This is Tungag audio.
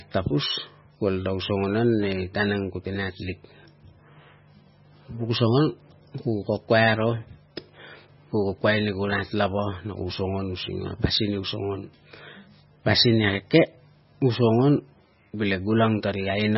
nat tapus, ku ol ta osongon an ti tan ang kute nat lik. Ku osongon, ku kokuai aro, ku kokuai ni ku nat lava na ku osongon using a pasin i osongon, pasin i akeke, ku osongon bile gulang tari aina